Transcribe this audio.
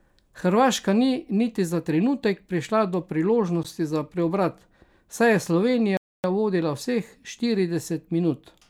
Hrvaška ni niti za trenutek prišla do priložnosti za preobrat, saj je Slovenija vodila vseh štirideset minut.